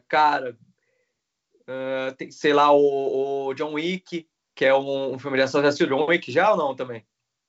cara, é, tem, sei lá, o, o John Wick, que é um, um filme de ação. Já assistiu John Wick já ou não também?